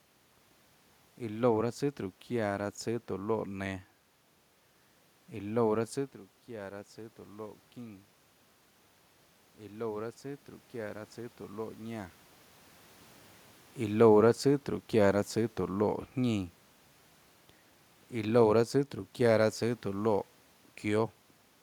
iã loúã raâ tsùàtróhå çiáã tsùâ tóå loè nenå, iã loúã raâ tsùàtróhå çiáã tsùâ tóå loè çínã, iã loúã raâ tsùàtróhå çiáã tsùâ tóå loè ñánã, iã loúã raâ tsùàtróhå çiáã tsùâ tóå loèjñínã, iã loúã raâ tsùàtróhå çiáã tsùâ tóå loè çióâ,